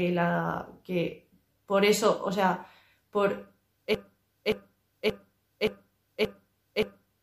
la. que por eso, o sea, por esa